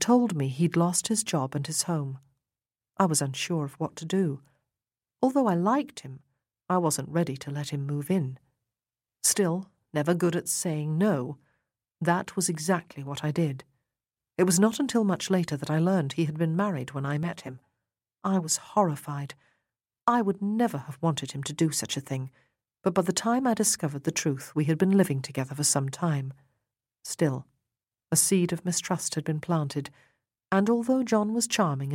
told me he'd lost his job and his home. I was unsure of what to do. Although I liked him, I wasn't ready to let him move in. Still, never good at saying no, that was exactly what I did. It was not until much later that I learned he had been married when I met him. I was horrified. I would never have wanted him to do such a thing, but by the time I discovered the truth, we had been living together for some time. Still, a seed of mistrust had been planted, and although John was charming